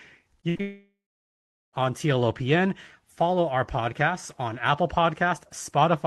You can on TLOPN. Follow our podcasts on Apple Podcast, Spotify,